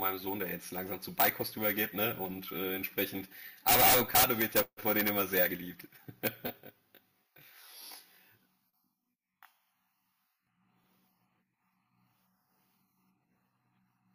meinem Sohn, der jetzt langsam zu Beikost übergeht, ne? Und äh, entsprechend. Aber Avocado wird ja vor denen immer sehr geliebt.